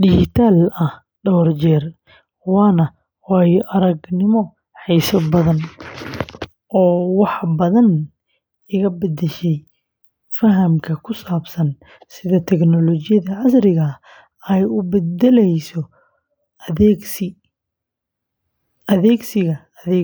dijitaal ah dhowr jeer, waana waayo-aragnimo xiiso badan oo wax badan iga beddeshay fahamkayga ku saabsan sida teknoolojiyadda casriga ah ay u beddelayso adeegsiga adeegyada